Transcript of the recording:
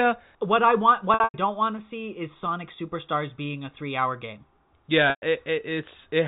I, what I want, what I don't want to see is Sonic Superstars being a three-hour game. Yeah, it, it, it's it